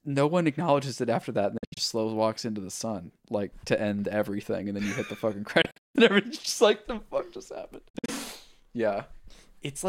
no one acknowledges it after that, and then he just slow walks into the sun, like to end everything, and then you hit the fucking credits and everything's just like the fuck just happened. Yeah. It's